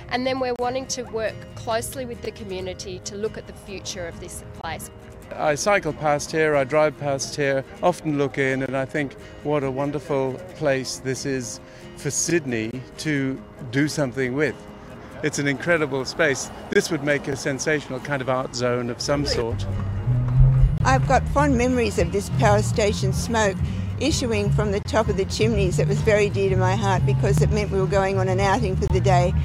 And then we're wanting to work closely with the community to look at the future of this place. I cycle past here, I drive past here, often look in and I think what a wonderful place this is for Sydney to do something with. It's an incredible space. This would make a sensational kind of art zone of some sort. I've got fond memories of this power station smoke issuing from the top of the chimneys. It was very dear to my heart because it meant we were going on an outing for the day.